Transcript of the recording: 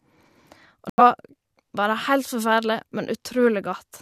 Og da var det helt forferdelig, men utrolig godt.